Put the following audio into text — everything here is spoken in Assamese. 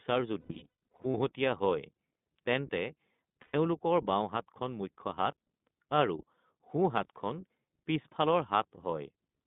বক্সাৰ যদি সোঁহতীয়া হয়, তেন্তে তেওঁলোকৰ বাওঁহাতখন মুখ্য হাত আৰু সোঁহাতখন পিছফালৰ হাত হয়।